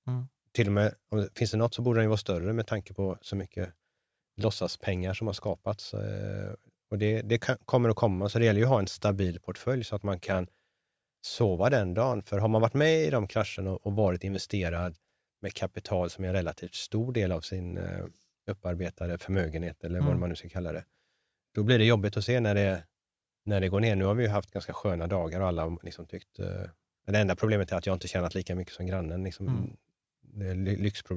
Mm till och med, om det finns det något så borde den ju vara större med tanke på så mycket låtsaspengar som har skapats. Eh, och det, det kan, kommer att komma, så det gäller ju att ha en stabil portfölj så att man kan sova den dagen. För har man varit med i de krascherna och, och varit investerad med kapital som är en relativt stor del av sin eh, upparbetade förmögenhet, eller mm. vad man nu ska kalla det, då blir det jobbigt att se när det, när det går ner. Nu har vi ju haft ganska sköna dagar och alla har liksom tyckt... Eh, det enda problemet är att jag inte tjänat lika mycket som grannen. Liksom, mm lyxproblem